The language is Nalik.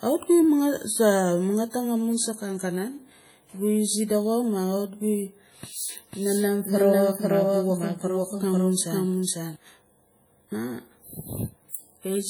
Kawit gu mangating amun saak angakanan gu izi doxo ma kawit gu nanaam farawaak gu wokang farawaak amun saan. Na izi